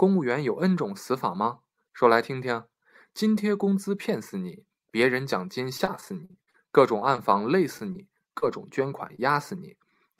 公务员有 N 种死法吗？说来听听：津贴工资骗死你，别人奖金吓死你，各种暗访累死你，各种捐款压死你，